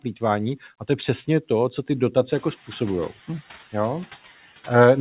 plítvání a to je přesně to, co ty dotace jako způsobujou. Hmm. Jo? Eh,